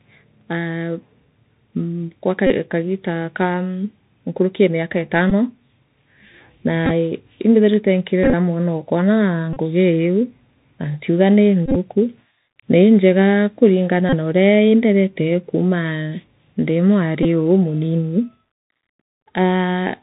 aa gwa kagi kagitaa kaa nkuruki ee miaka itano na ii a nthithagia ngugi kirabune aa gwaa kajgi kagitaa kaa miaketano naa ii imbithiritwa nkirera mwano kwa naa ngugiu na ntiugaa niinthuku nii injega kuringana nooria inderite kuuma ndi mwari umunini aa